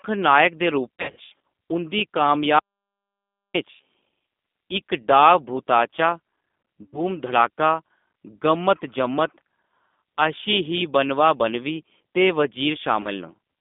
नायक दे रूपै च उंʼदी कामयाब च इक डाव भुताचा, धूम धड़ाका, गम्मत जम्मत, अशी ही बनवा बनवी ते वज़ीर शामल न।